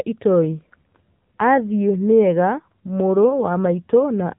itoi: 'Athii nĩega mũrũ wa maitũ na